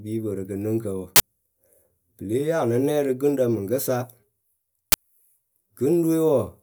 kpii pɨ rɨ kɨnɨŋkǝ wǝ Pɨ lée yee anɨnɛɛ rɨ gɨŋrǝ mɨŋkɨsa: gɨŋɖɨwe wɔɔ,